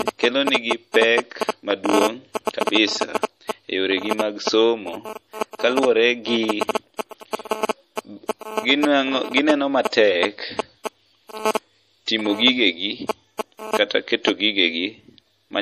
kelo negi pek maduong' kabisa e yore gi mag somo kaluwore gi ginwang'o gineno matek timo gige gi kata keto gige gi